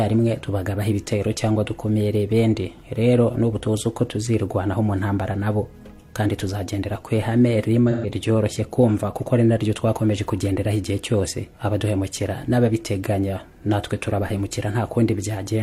icyarimwe tubagabaho ibitero cyangwa dukumire bendi rero n'ubu uko tuzirwanaho mu ntambara nabo kandi tuzagendera ku ihame rimwe ryoroshye kumva kuko ari naryo twakomeje kugenderaho igihe cyose abaduhemukira n'ababiteganya natwe turabahemukira nta kundi byagenda